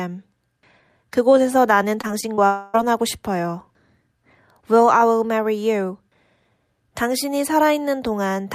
그곳에서 나는 당신과 결혼하고 싶어요. Will I will marry you. 당신이 살아있는 동안